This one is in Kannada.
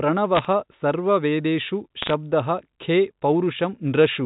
ಪ್ರಣವಃ ಸರ್ವವೇದೇಷು ಶಬ್ದಃ ಖೇ ಪೌರುಷಂ ನೃಷು।